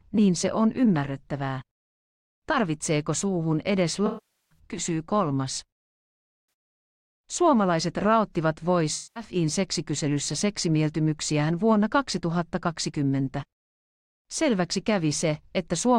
niin se on ymmärrettävää. Tarvitseeko suuhun edes kysyy kolmas. Suomalaiset raottivat Voice FIin seksikyselyssä seksimieltymyksiään vuonna 2020. Selväksi kävi se, että